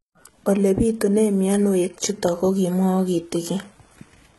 Ole pitune mionwek chutok ko kimwau kitig'�n